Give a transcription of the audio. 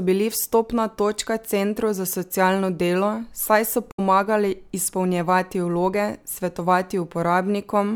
bili vstopna točka centrov za socialno delo, saj so pomagali izpolnjevati vloge, svetovati uporabnikom